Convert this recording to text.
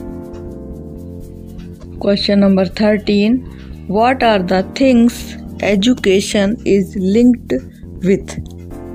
question number thirteen what are the things education is linked with